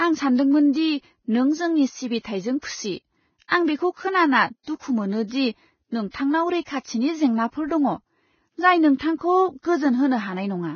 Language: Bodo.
आं सानदोंमोन दि नों जोंनि सिबिथाइजों खुसि। आं बेखौ खोनाना दुखु मोनो दि नोंथांनाव रैखाथिनि जेंनाफोर दङ, जाय नोंथांखौ गोजोन होनो हानाय नङा।